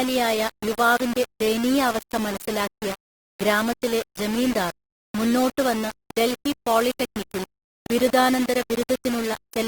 യുവാവിന്റെ ദയനീയാവസ്ഥ മനസ്സിലാക്കിയ ഗ്രാമത്തിലെ ജമീന്ദാർ മുന്നോട്ട് വന്ന് ഡൽഹി പോളിടെക്നിക്കിൽ ബിരുദാനന്തര ബിരുദത്തിനുള്ള